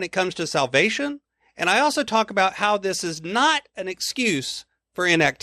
it comes to salvation. And I also talk about how this is not an excuse for